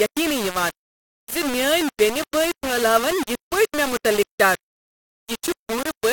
یقینٕی یوان زِ میٲنۍ بینِہ بٲیۍ پھہلاون یِتھ پٲٹھۍ مےٚ متعلق ٹر ۔ یہ چھ پورٕ